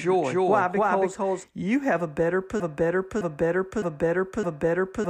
your joy. Why? Because you have a better